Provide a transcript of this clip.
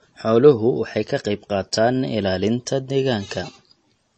Xooluhu waxay ka qayb qaataan ilaalinta deegaanka.